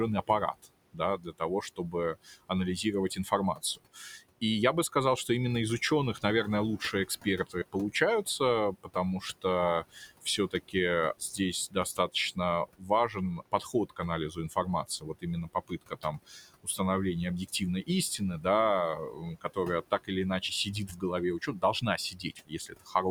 аппарат да, для того, чтобы анализировать информацию. И я бы сказал, что именно из ученых, наверное, лучшие эксперты получаются, потому что все-таки здесь достаточно важен подход к анализу информации. Вот именно попытка там установления объективной истины, да, которая так или иначе сидит в голове ученого, должна сидеть, если это хороший,